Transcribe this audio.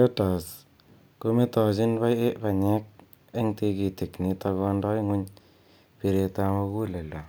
kometochin panyek eng tigitik nitok kondoi nguny bireet ap muguleldo.